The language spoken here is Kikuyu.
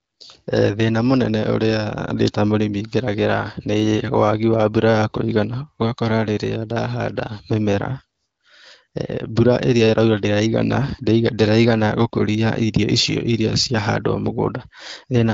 Thĩna mũnene ũrĩa ndĩ ta mũrĩmi ngeragĩra nĩ waagi wa mbura ya kũigana, ũgakora rĩrĩa ndahanda mĩmera, mbura ĩrĩa ĩraura ndĩraigana, ndĩraigana gũkũria irio icio iria ciahandwo mũgũnda.Thĩina